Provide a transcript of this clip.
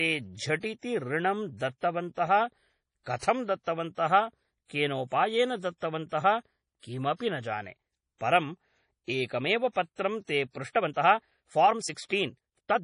ते झटिति ऋणं दत्तवन्तः कथं दत्तवन्तः केनोपायेन दत्तवन्तः किमपि न जाने परं एकमेव पत्रं ते पृष्टवन्तः फ़ार्म् सिक्स्टीन् तद्